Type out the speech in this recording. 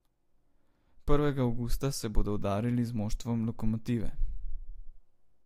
Prvega avgusta se bodo udarili z moštvom Lokomotive.